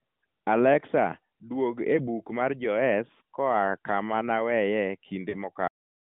alexa duog e buk mar joes koa kama naweye kinde mokalo